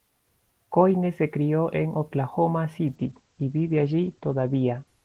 Coyne se crio en Oklahoma City y vive allí todavía.